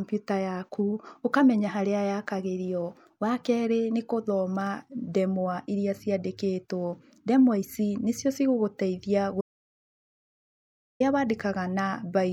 kambiuta yaku ũkamenya harĩa yakagĩrio. Wakeerĩ nĩ gũthoma ndemwa iria ciandĩkĩtwo. Ndemwa ici nĩ cio cigũgũteithia ũrĩa wandĩkaga na bairũ